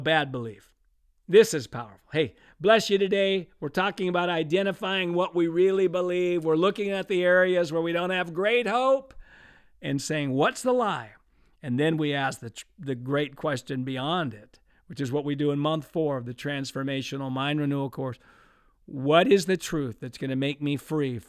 bad belief. This is powerful. Hey, bless you today. We're talking about identifying what we really believe. We're looking at the areas where we don't have great hope and saying, What's the lie? And then we ask the, the great question beyond it which is what we do in month four of the transformational mind renewal course. What is the truth that's going to make me free,